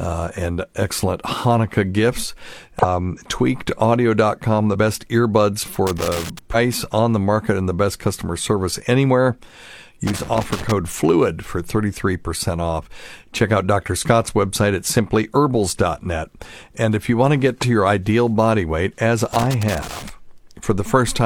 Uh, and excellent Hanukkah gifts. Um, tweakedaudio.com, the best earbuds for the price on the market and the best customer service anywhere. Use offer code FLUID for 33% off. Check out Dr. Scott's website at simplyherbals.net. And if you want to get to your ideal body weight, as I have, for the first